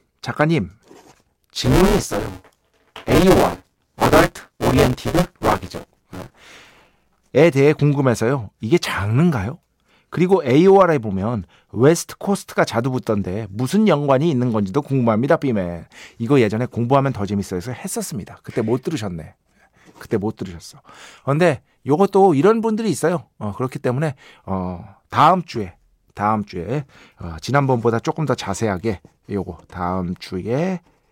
작가님, 질문이 있어요. AOR 어덜트 오리엔티드 락이죠. 에 대해 궁금해서요. 이게 장르인가요? 그리고 AOR에 보면 웨스트 코스트가 자주 붙던데 무슨 연관이 있는 건지도 궁금합니다, 빔에. 이거 예전에 공부하면 더 재밌어서 했었습니다. 그때 못 들으셨네. 그때 못 들으셨어. 근데 요것도 이런 분들이 있어요. 어, 그렇기 때문에 어, 다음 주에 다음 주에 어, 지난번보다 조금 더 자세하게 요거 다음 주에